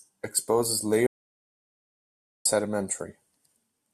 exposes layered sedimentary.